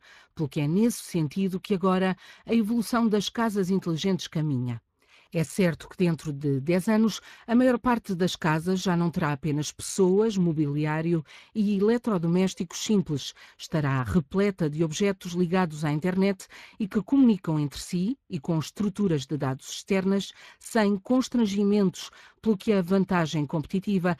pelo que é nesse sentido que agora a evolução das casas inteligentes caminha. É certo que dentro de 10 anos, a maior parte das casas já não terá apenas pessoas, mobiliário e eletrodomésticos simples. Estará repleta de objetos ligados à internet e que comunicam entre si e com estruturas de dados externas, sem constrangimentos, pelo que a vantagem competitiva